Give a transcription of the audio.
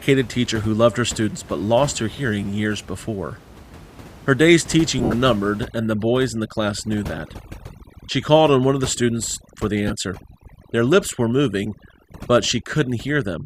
teacher who loved her students but lost her hearing years before. Her days teaching were numbered, and the boys in the class knew that. She called on one of the students for the answer. Their lips were moving, but she couldn't hear them.